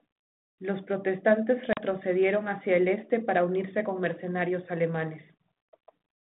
Los protestantes retrocedieron hacia el este para unirse con mercenarios alemanes.